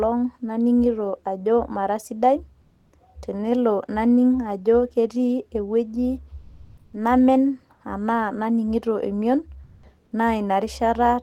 naning'ito ajo mara sidai, tenelo naning' ajo ketii ewueji namen enaa naning'ito emion, na inarishata